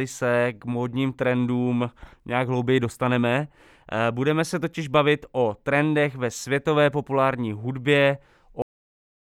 se k módním trendům nějak hlouběji dostaneme. Eh, budeme se totiž bavit o trendech ve světové populární hudbě